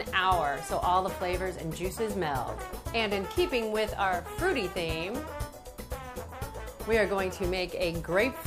hour so all the flavors and juices meld. And in keeping with our fruity theme, we are going to make a grapefruit